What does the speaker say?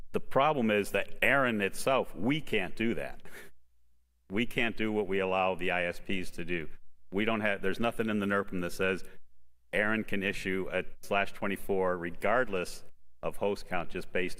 the problem is that ARIN itself, we can't do that. We can't do what we allow the ISPs to do. We don't have, there's nothing in the NRPM that says ARIN can issue a slash 24 regardless of host count just based